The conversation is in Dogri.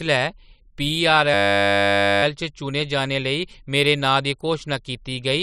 पीआरऐल्ल च चुने जाने लेई मेरे नांऽ दी घोशना कीती गेई